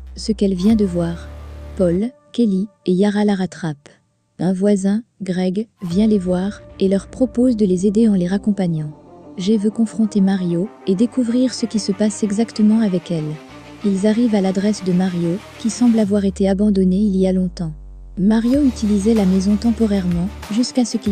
ce qu'elle vient de voir. Paul, Kelly et Yara la rattrapent. Un voisin, Greg, vient les voir et leur propose de les aider en les raccompagnant. Jay veut confronter Mario et découvrir ce qui se passe exactement avec elle. Ils arrivent à l'adresse de Mario, qui semble avoir été abandonnée il y a longtemps. Mario utilisait la maison temporairement, jusqu'à ce qu'il